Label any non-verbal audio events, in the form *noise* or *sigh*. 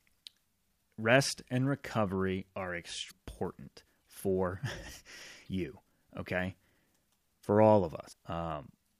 Rest and recovery are extremely important for *laughs* you, okay? For all of us. Um,